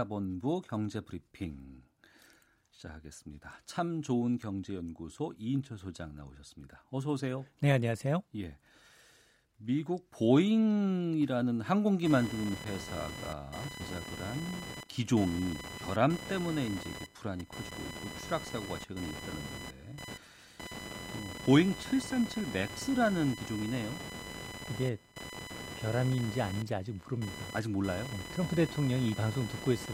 시사본부 경제 브리핑 시작하겠습니다. 참 좋은 경제연구소 이인철 소장 나오셨습니다. 어서 오세요. 네, 안녕하세요. 예. 미국 보잉이라는 항공기 만드는 회사가 제작을 한 기종이 결함 때문에 이제 이게 불안이 커지고 있고 추락 사고가 최근에 잇따랐는데 어, 보잉 737 맥스라는 기종이네요. 이게 결함인지 아닌지 아직 모릅니다. 아직 몰라요? 네, 트럼프 어. 대통령이 이 방송 듣고 있으면